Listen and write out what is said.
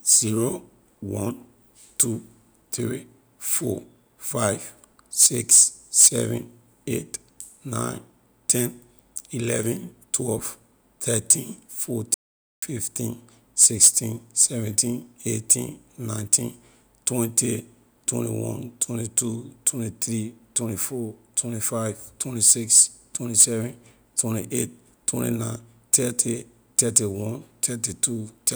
Zero, one, two, three, four, five, six, seven, eight, nine, ten, eleven, twelve, thirteen, fourteen, fifteen, sixteen, seventeen, eighteen, nineteen, twenty, twenty-one, twenty-two, twenty-three, twenty-four, twenty-five, twenty-six, twenty-seven, twenty-eight, twenty-nine, thirty, thirty-one, thirty-two,